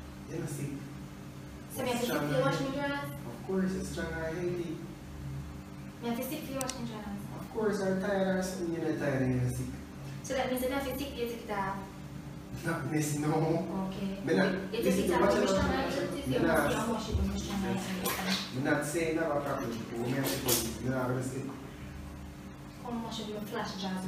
Yana si. Sema sisi washindana. Of course it's China Haiti. Na sisi pia washindana. Of course I'm tired. I'm tired. So that means that I'm tired mais sinon. Okay. Maintenant, this is what you're Maintenant, c'est là ma femme qui pour me mettre pour me la rester. Como mostra de flash jazz,